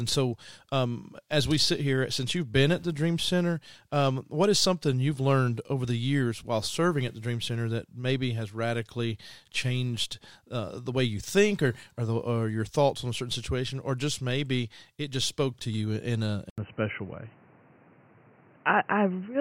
And so, um, as we sit here, since you've been at the Dream Center, um, what is something you've learned over the years while serving at the Dream Center that maybe has radically changed uh, the way you think, or or, the, or, your thoughts on a certain situation, or just maybe it just spoke to you in a in a special way? I, I really